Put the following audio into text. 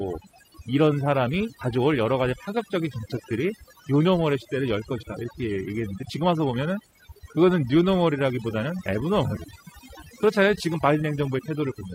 이런 사람이 가져올 여러 가지 파격적인 정책들이 뉴노멀의 시대를 열 것이다. 이렇게 얘기했는데 지금 와서 보면은 그거는 뉴노멀이라기보다는 에브노멀이다. 그렇잖아요. 지금 바이든 행정부의 태도를 보면은